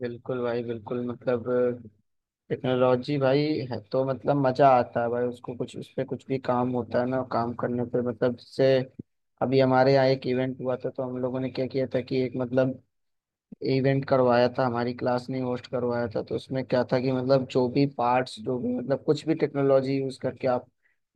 बिल्कुल भाई बिल्कुल मतलब टेक्नोलॉजी भाई है तो मतलब मजा आता है भाई उसको कुछ उस पे कुछ भी काम होता है ना काम करने पे मतलब जैसे अभी हमारे यहाँ एक इवेंट हुआ था तो हम लोगों ने क्या किया था कि एक मतलब इवेंट करवाया था हमारी क्लास ने होस्ट करवाया था तो उसमें क्या था कि मतलब जो भी पार्ट्स जो भी मतलब कुछ भी टेक्नोलॉजी यूज करके आप